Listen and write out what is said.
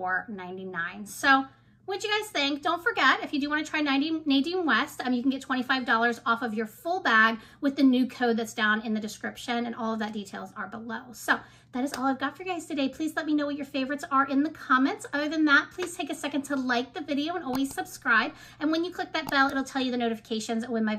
$34.99. So what you guys think? Don't forget, if you do want to try Nadine West, um, you can get $25 off of your full bag with the new code that's down in the description and all of that details are below. So that is all I've got for you guys today. Please let me know what your favorites are in the comments. Other than that, please take a second to like the video and always subscribe. And when you click that bell, it'll tell you the notifications when my